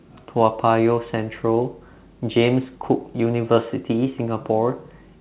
Toa Payoh Central James Cook University Singapore